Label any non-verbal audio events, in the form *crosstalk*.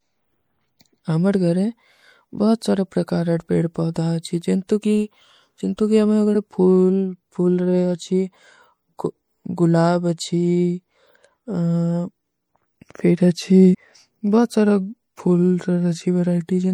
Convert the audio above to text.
ଅମର ଘରେ ବହୁତ ଚାରା ପ୍ରକାରାର ପେଡ ପାଧା ଅଚ୍ଛୀ ଜନ୍ତୁକି, ଜନ୍ତୁକି ଅମେର ଘରେ ଫୂଲ, ଫୂଲ ରହେ ଅଚ୍ଛୀ *hesitation* ଗୁଲାବ ଅଚ୍ଛୀ, ପେଡ ଅଚ୍ଛୀ *hesitation* ବହୁତ ଚାରା ଫୂଲ ରହେ ଅଚ୍ଛୀ ବରାଇଟୀ।